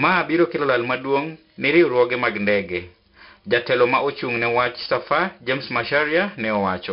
"ma biro kelo lal maduong ni riwruoge mag ndege" jatelo ma ochung na wach safar James Macharia ne owacho